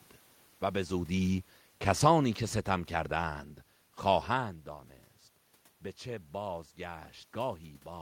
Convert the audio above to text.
و به زودی کسانی که ستم کردند خواهند دانست به چه گاهی